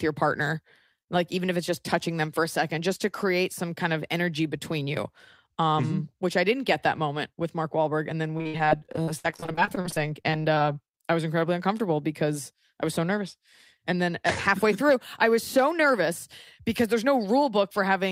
your partner, like even if it's just touching them for a second, just to create some kind of energy between you. Um, mm-hmm. which I didn't get that moment with Mark Wahlberg, and then we had uh, sex on a bathroom sink, and uh, I was incredibly uncomfortable because I was so nervous. And then uh, halfway through, I was so nervous because there's no rule book for having